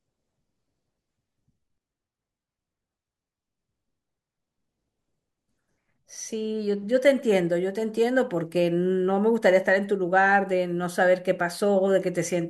Sí, yo, yo te entiendo, yo te entiendo porque no me gustaría estar en tu lugar, de no saber qué pasó, de que te sientas